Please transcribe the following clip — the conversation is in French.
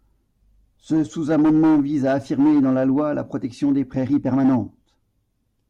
Ce sous-amendement vise à affirmer dans la loi la protection des prairies permanentes.